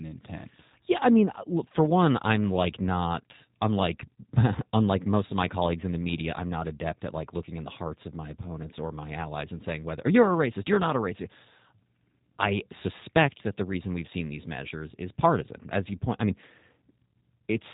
intent. Yeah, I mean, for one, I'm like not unlike unlike most of my colleagues in the media. I'm not adept at like looking in the hearts of my opponents or my allies and saying whether you're a racist, you're not a racist. I suspect that the reason we've seen these measures is partisan. As you point, I mean, it's